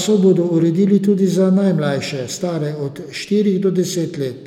bodo uredili tudi za najmlajše, stare od štirih do deset let.